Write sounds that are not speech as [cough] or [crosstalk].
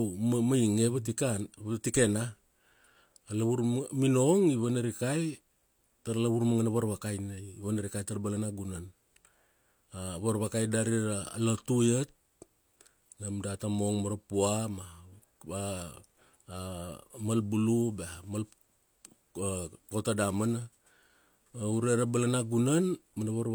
mamainge vatikai, vatikena. A lavur mino-minong i vana rikai tara lavur mangana varvakai na i vana rikai tara balanagunan. A varvakai dari ra latu iat, nam data mong mara pua ma [hesitation] mal bulu bea mal [hesitation] kolta damana. Ure ra balanagunan, mana